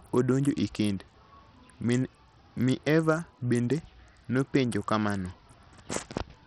odonjo e kend, mi Eva bende nopenje kamano.